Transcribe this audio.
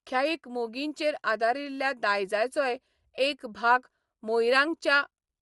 आख्यायिक मोगींचेर आदारिल्ल्या दायजाचोय एक भाग मोइरांगच्या